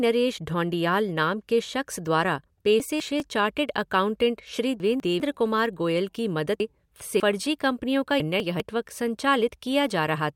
नरेश ढौंडियाल नाम के शख़्स द्वारा पेशे से चार्टर्ड अकाउंटेंट श्री देवेंद्र कुमार गोयल की मदद से फर्जी कंपनियों का यह नेटवर्क संचालित किया जा रहा